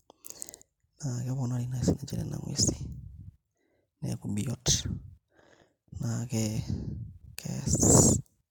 naa keponari naai siinche nena nguesi neeku biot naa kees